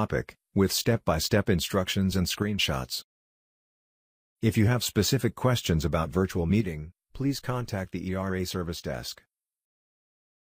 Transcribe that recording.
topic, with step-by-step -step instructions and screenshots. If you have specific questions about virtual meeting, please contact the ERA service desk.